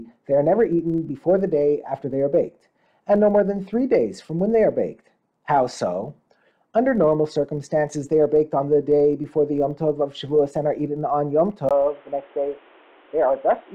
they are never eaten before the day after they are baked, and no more than three days from when they are baked. How so? Under normal circumstances, they are baked on the day before the Yom Tov of Shavuos and are eaten on Yom Tov the next day they are thus